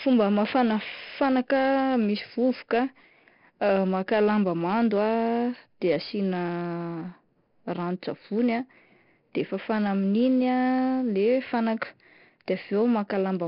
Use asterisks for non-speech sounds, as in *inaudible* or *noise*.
Fomba amafana fanaka misy vovoka *hesitation* maka lamba mando ah de asiana ranon-tsavony ah, de fafana amin'iny ah le fanaka de avy eo maka lamba